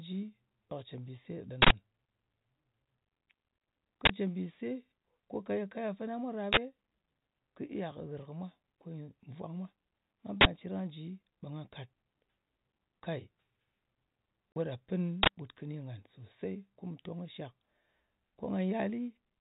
ji ɓe kɨ cèt mbìse kɨ ɗen mùn. Kɨ cèt mbìse, ko kaye kaya fana mwa rap ɓe, kɨ iya kɨ ghɨr kɨ mwa, ko nyɨ vwang mwa. Nga bà cir nga ji ɓe nga kat, kai, go ɗa pin ɓut kɨni ngan sosey. Ko mu tong kɨ shak, ko nga yali,